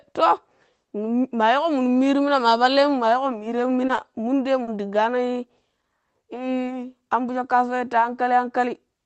toh minu mayiko minun miru minah ma pallemu mayiko mireman minah munu dai mundi ganohii ii amɓujo kasuwa, ta ankanli ankali